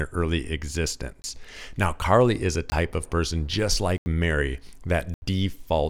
their early existence. Now, Carly is a type of person just like Mary that defaults